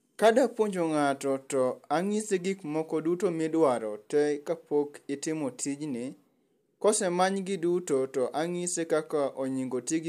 Kadapuonjo ng'ato to ang'ise gik moko duto midwaro te kapok itimo tijni. Kose manygi duto to anyise kaka onyingo oti